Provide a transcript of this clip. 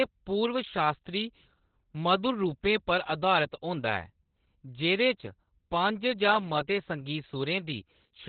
एह्‌‌ पूर्व-शास्त्री मधुर रूपें पर अधारत होंदा ऐ जेह्‌‌‌दे च पंज जां मते संगीत सुरें दी